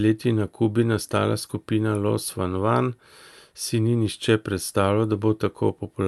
na Kubi nastala skupina Los Van Van, si ni nihče predstavljal, da bo tako